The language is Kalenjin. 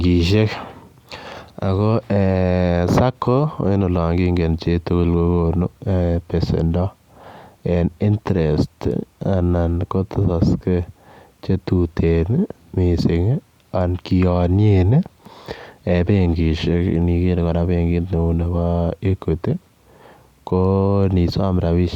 benkishek. ako ee sacco en olon kingen, chitukul kokonu pesendo en interest anan ko tesoskei chetuteen mising an kionien benkishek. Niker kora benkit nebo Equity, ko nisom rapishek